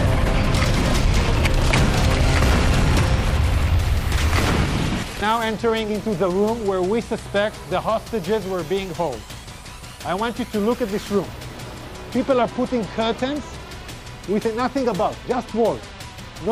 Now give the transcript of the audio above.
Now entering into the room where we suspect the hostages were being held. I want you to look at this room. People are putting curtains with nothing about, just walls.